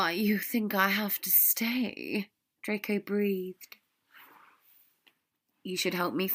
you think I have to stay, Draco breathed. You should help me